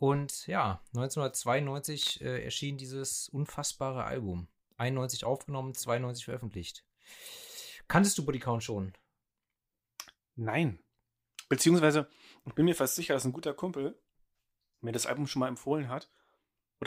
Und ja, 1992 äh, erschien dieses unfassbare Album. 91 aufgenommen, 92 veröffentlicht. Kanntest du Buddy schon? Nein. Beziehungsweise, ich bin mir fast sicher, dass ein guter Kumpel mir das Album schon mal empfohlen hat oder